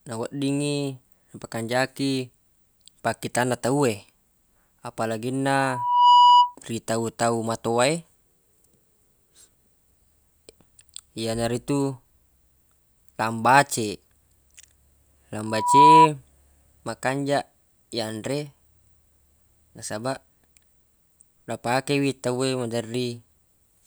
naweddingngi napakanjaki pakkitanna tawwe apalaginna ri tau-tau matowa e yanaritu lambace lambace e makanjaq yanre nasabaq napake wi tawwe maderri